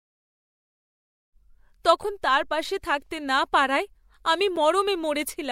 বেশি দরকার ছিল, তখন তার পাশে থাকতে না পারায় আমি মরমে মরে ছিলাম।